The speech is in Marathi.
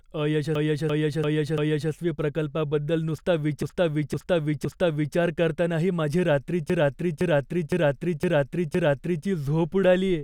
अयशस्वी प्रकल्पाबद्दल नुसता विचार करतानाही माझी रात्रीची झोप उडालीये.